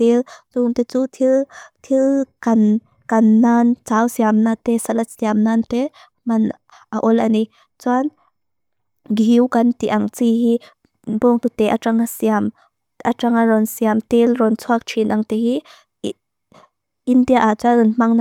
dil. Tum dil tu til til. Kan kan nan tau siam nan. Teh salad siam nan teh man. Aul ani tuan. Ghiu ganti anchi hei bung tut teh. Acha nga siam. Acha nga ron siam. Dil ron suak chin anchi hei. India ata ron mang